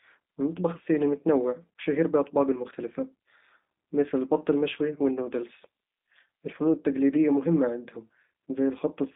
المطبخ الصيني متنوع وشهير بأطباقه المختلفة، مثل البط المشوي والنودلز الفنون التقليدية مهمة عندهم، زي الخط